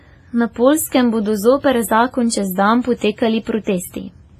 Na Poljskem bodo zoper zakon čez dan potekali protesti.